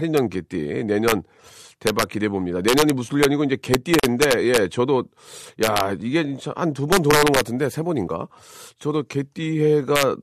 8인년 개띠. 내년 대박 기대 봅니다. 내년이 무슨 년이고 이제 개띠인데 예, 저도 야 이게 한 두 번 돌아오는 것 같은데 세 번인가? 저도 개띠해가